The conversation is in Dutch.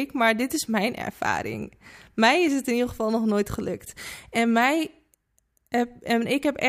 maar dit is mijn ervaring. Mij is het in ieder geval nog nooit gelukt. En, mij, en ik heb